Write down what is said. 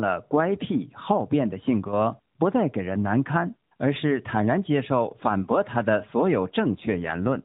了乖僻好变的性格，不再给人难堪。而是坦然接受反驳他的所有正确言论，